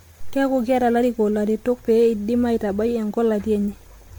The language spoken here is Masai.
Keeku keeta larikok laretok pee eidim aitabai a nkolati enye